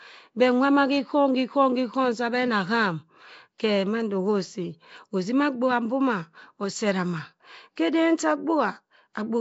beh nwa ma khighom khighom khighom sa beh naham khe mando hosii ozima agbuha mboma osi exama. khe eden cha agbugha, agbuha